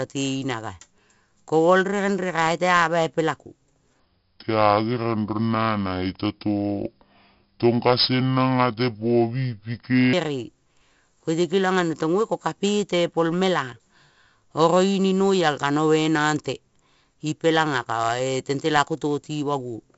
to inaga ko gol renre roio tea baipe lako tea geriongrong nang iota to kasendrong at po bi pi kerie koite keliang ano tong vei ko kapete po el meka. Oro ini noial kano bai nangte ipelanga pae tentelako to ti moguo